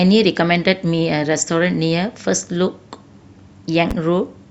can you recommend me a restaurant near First Lok Yang Road